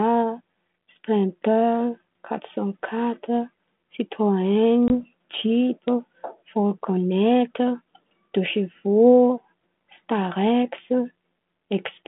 sprintera, katisankatira, sitrôeny, jipy, fôrgônety, desevô, stareksa,